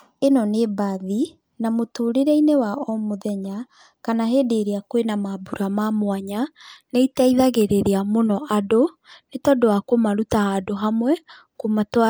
ĩno nĩ mbathi na mũtũrĩre-inĩ wa o mũthenya, kana hĩndĩ ĩrĩa kwĩna mambura ma mwanya, nĩ ĩteithagĩrĩria mũno andũ nĩ tondũ wa kũmaruta handũ hamwe kũmatwara